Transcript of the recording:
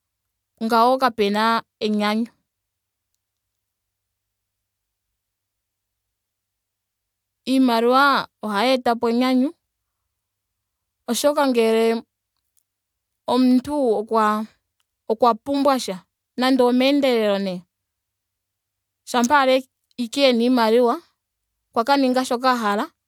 Ngawo kapena enyanyu. Iimaliwa ohayi etapo enyanyu oshoka ngele omuntu okwa okwa pumbwa sha. nande omendeelelo nee. shampa ashike ena iimaliwa okwa ka ninga shoka a hala.